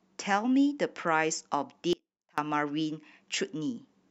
tell me the price of Date Tamarind Chutney